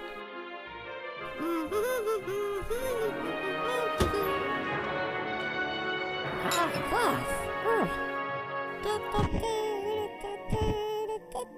Ah, class! Oh! Da, da, da.